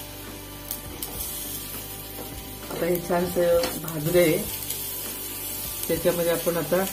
आता हे छानस भाजले त्याच्यामध्ये आपण आता